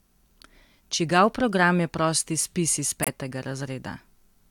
Čigav program je prosti spis iz petega razreda?